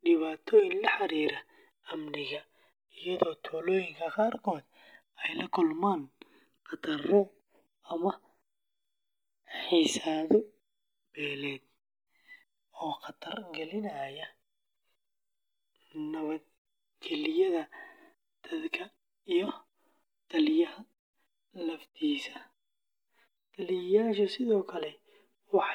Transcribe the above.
dhibaatooyin la xiriira amniga, iyadoo tuulooyinka qaarkood ay la kulmaan khataro ama xiisado beeleed oo khatar gelinaya nabadgelyada dadka iyo taliyaha laftiisa. Taliyeyaashu sidoo kale waxay